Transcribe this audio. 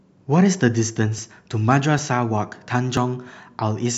what is the distance to Madrasah Wak Tanjong Al